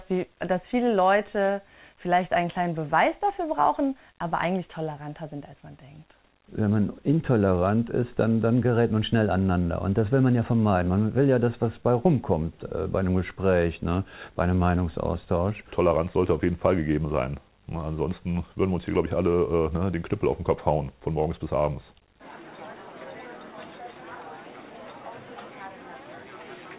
die, dass viele Leute vielleicht einen kleinen Beweis dafür brauchen, aber eigentlich toleranter sind, als man denkt wenn man intolerant ist, dann, dann gerät man schnell aneinander. Und das will man ja vermeiden. Man will ja das, was bei rumkommt, äh, bei einem Gespräch, ne? bei einem Meinungsaustausch. Toleranz sollte auf jeden Fall gegeben sein. Ansonsten würden wir uns hier, glaube ich, alle äh, ne, den Knüppel auf den Kopf hauen, von morgens bis abends.